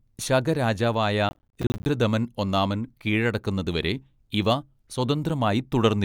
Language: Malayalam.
ശക രാജാവായ രുദ്രദമൻ ഒന്നാമൻ കീഴടക്കുന്നതുവരെ ഇവ സ്വതന്ത്രമായി തുടര്‍ന്നിരുന്നു.